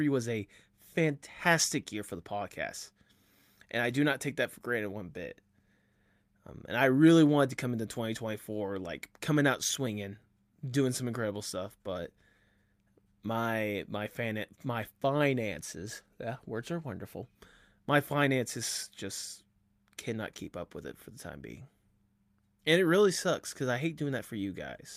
was a fantastic year for the podcast, and I do not take that for granted one bit. Um, and I really wanted to come into 2024 like coming out swinging, doing some incredible stuff, but my my fan my finances yeah words are wonderful my finances just cannot keep up with it for the time being and it really sucks because I hate doing that for you guys